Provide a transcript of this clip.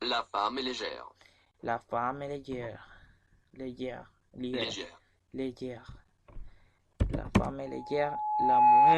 La femme est légère. La femme est Légère. Légère. Légère. légère. déjame la mujer